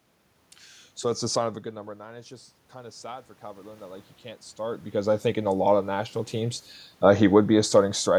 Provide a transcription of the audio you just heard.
so it's a sign of a good number nine. It's just kind of sad for Calvert Lewin that like he can't start because I think in a lot of national teams uh, he would be a starting striker